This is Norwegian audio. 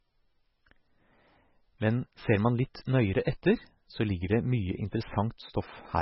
Men ser man litt nøyere etter, så ligger det mye interessant stoff